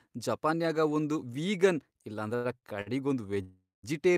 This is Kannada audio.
ಜಪಾನ್ಯಾಗ ಒಂದ್ ವೀಗನ್ ಇಲ್ಲಂದ್ರ ಕಡೀಗ್ ಒಂದ್ ವೆಜಿಟೇರಿಯನ್